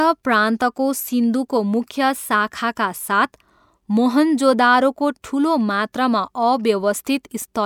प्रान्तको सिन्धुको मुख्य शाखाका साथ, मोहॆनजोदारोको ठुलो मात्रामा अव्यवस्थित